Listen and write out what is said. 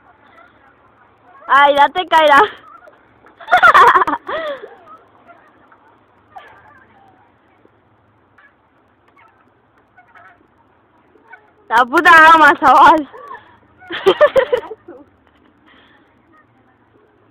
Ay, date caerá. La puta gama, chaval.